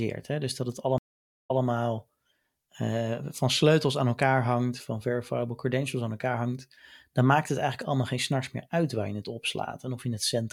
hè, dus dat het allemaal eh, van sleutels aan elkaar hangt, van verifiable credentials aan elkaar hangt, dan maakt het eigenlijk allemaal geen snars meer uit waar je het opslaat en of je het centraal